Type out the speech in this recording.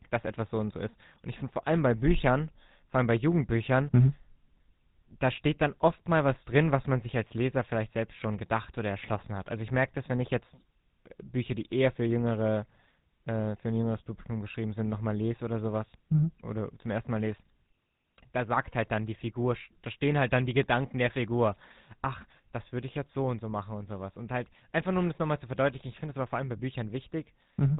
dass etwas so und so ist. Und ich finde vor allem bei Büchern, vor allem bei Jugendbüchern, mhm da steht dann oft mal was drin, was man sich als Leser vielleicht selbst schon gedacht oder erschlossen hat. Also ich merke das, wenn ich jetzt äh, Bücher, die eher für jüngere, äh, für ein jüngeres Publikum geschrieben sind, nochmal lese oder sowas mhm. oder zum ersten Mal lese, da sagt halt dann die Figur, da stehen halt dann die Gedanken der Figur. Ach, das würde ich jetzt so und so machen und sowas. Und halt einfach nur, um das nochmal zu verdeutlichen, ich finde das aber vor allem bei Büchern wichtig, mhm.